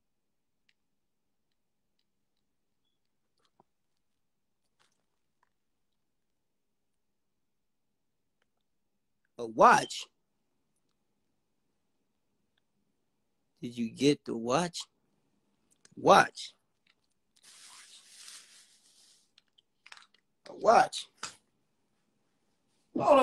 A watch. Did you get the watch? Watch. A watch. Hold